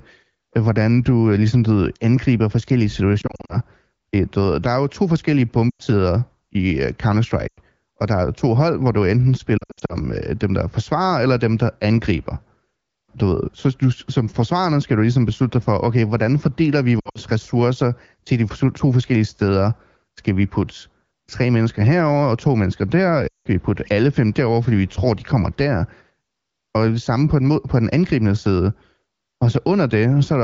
øh, hvordan du øh, ligesom du angriber forskellige situationer. Du, der er jo to forskellige bombesider i øh, Counter-Strike, og der er to hold, hvor du enten spiller som dem, der forsvarer, eller dem, der angriber du ved, så du, som forsvarende skal du ligesom beslutte dig for, okay, hvordan fordeler vi vores ressourcer til de to forskellige steder? Skal vi putte tre mennesker herover og to mennesker der, eller skal vi putte alle fem derover, fordi vi tror, de kommer der? Og det samme på den, mod, på den angribende side. Og så under det, så er der